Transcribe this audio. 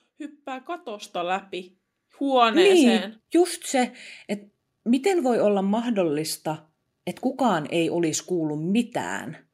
hyppää katosta läpi huoneeseen. Niin, just se, että miten voi olla mahdollista, että kukaan ei olisi kuullut mitään.